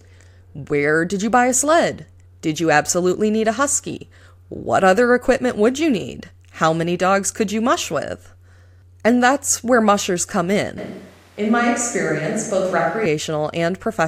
Where did you buy a sled? Did you absolutely need a husky? What other equipment would you need? How many dogs could you mush with? And that's where mushers come in. In my experience, both recreational and professional